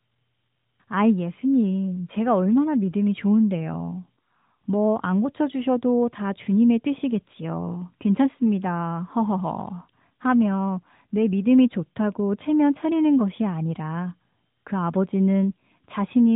아이 예수님, 제가 얼마나 믿음이 좋은데요. 뭐안 고쳐주셔도 다 주님의 뜻이겠지요. 괜찮습니다. 허허허. 하며 내 믿음이 좋다고 체면 차리는 것이 아니라 그 아버지는 자신이